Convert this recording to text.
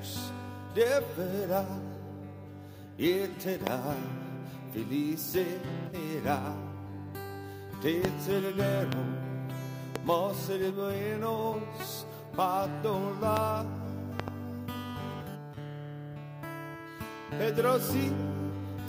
de verdad, y te da felicidad. Te celebro más y menos perdonar. Pedro, si